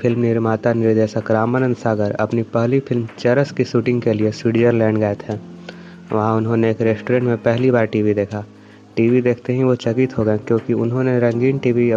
film निर्माता निर्देशक रामानंद सागर अपनी पहली फिल्म चरस की शूटिंग के लिए स्विट्जरलैंड गए थे वहाँ उन्होंने एक रेस्टोरेंट में पहली बार टीवी देखा टीवी देखते ही वो चकित हो गए क्योंकि उन्होंने रंगीन टीवी